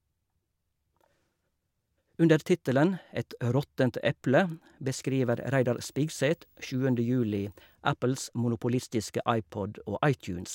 Under tittelen "Et råttent eple" beskriver Reidar Spigseth 7. juli Apples monopolistiske iPod- og